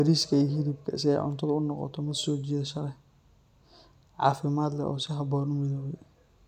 bariiska iyo hilibka si ay cuntadu u noqoto mid soo jiidasho leh, caafimaad leh oo si habboon u midoobay.